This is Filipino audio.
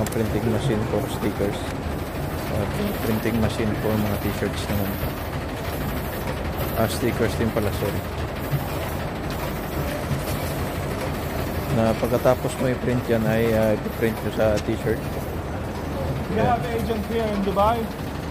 printing machine for stickers at printing machine for mga t-shirts naman ah stickers din pala sorry na pagkatapos mo i-print yan ay uh, i-print nyo sa t-shirt you have agent here in Dubai?